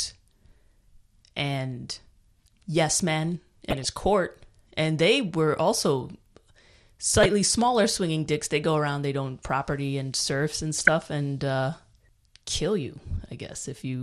and yes men and his court and they were also slightly smaller swinging dicks. They go around, they don't property and serfs and stuff, and uh, kill you, I guess, if you